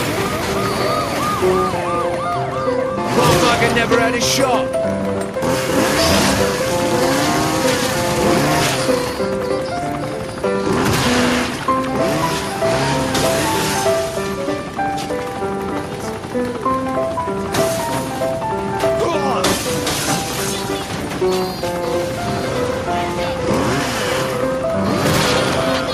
I never had a shot.